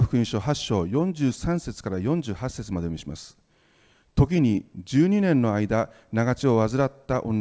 福音書8章43節から48節まで見します。時に12年の間、長血を患った女